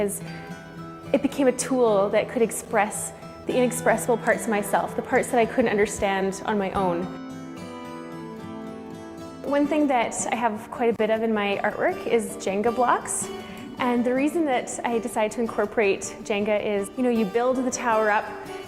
because it became a tool that could express the inexpressible parts of myself, the parts that I couldn't understand on my own. One thing that I have quite a bit of in my artwork is Jenga blocks. And the reason that I decided to incorporate Jenga is, you know, you build the tower up